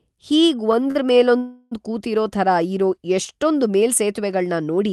ಹೀಗ್ ಒಂದ್ರ್ ಮೇಲೊಂದ್ ಕೂತಿರೋ ಥರ ಇರೋ ಎಷ್ಟೊಂದ್ ಮೇಲ್‌ಸೇತುವೆಗಳ್ನ ನೋಡಿ